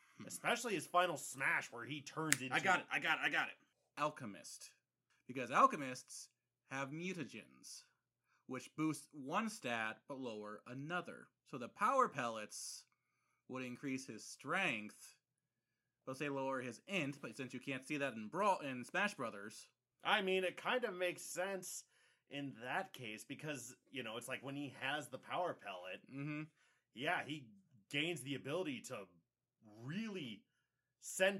Hmm. Especially his final smash where he turns into. I got it, I got it, I got it. Alchemist. Because alchemists have mutagens which boosts one stat but lower another. So the power pellets would increase his strength, but say lower his int. But since you can't see that in Brawl in Smash Brothers, I mean, it kind of makes sense in that case because you know it's like when he has the power pellet, mm-hmm. yeah, he gains the ability to really send